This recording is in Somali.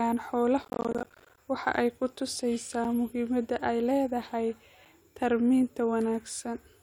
xoolahooda waxa ay ku tusaysaa muhiimadda ay leedahay tarminta wanaagsan.